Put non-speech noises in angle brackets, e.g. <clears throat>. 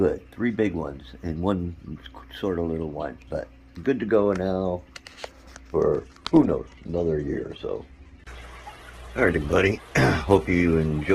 good. Three big ones and one sort of little one, but good to go now for who knows another year or so. All right, buddy. <clears throat> Hope you enjoyed